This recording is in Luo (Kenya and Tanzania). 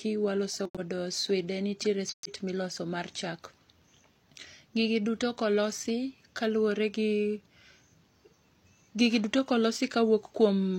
waloso godo swide, nitiere swit miloso mar chak. Gigi duto kolosi kaluwore gi, gigi duto kolosi kawuok kuom